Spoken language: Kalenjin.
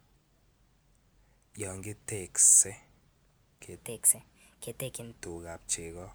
yon kitekse ketekyin tugab chego